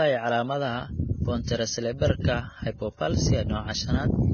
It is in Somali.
iyo calaamadaha Pontocerebellarka hypoplasia nooca shanaad?